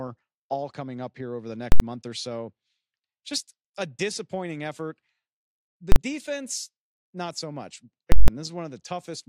all coming up here over the next month or so. Just a disappointing effort. The defense, not so much. Again, this is one of the toughest,